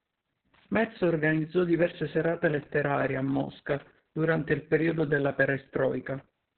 Mets organizzò diverse serate letterarie a Mosca durante il periodo delle perestroika.